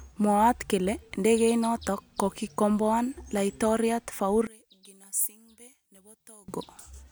Mwaat kele ndegeinotok kokiikomboan Laitoriat Faure Ginassingbe nebo Togo